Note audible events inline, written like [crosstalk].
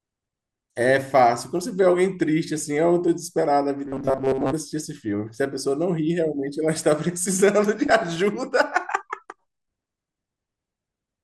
É fácil. Quando você vê alguém triste, assim, oh, eu tô desesperado, a vida não tá boa, manda assistir esse filme. Se a pessoa não ri, realmente ela está [laughs] precisando de ajuda.